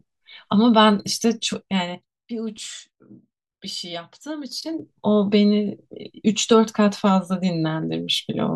Ama ben işte çok, yani bir uç bir şey yaptığım için o beni üç dört kat fazla dinlendirmiş bile